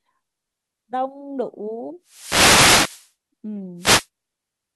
đông đủ dạ ừ